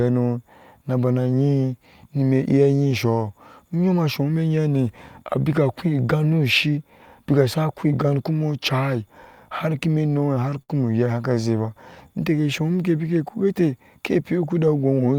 hano na bana nyii ime iya anyii ishoho unyom ashohum eyehane a bika khoh igan nu ushii bika shaa akoi igan mumo ocai har kime enomŋe har kume uyei haka zei ba inte keshohum ke bike kuk eteh ke piu kuda u gɔɔ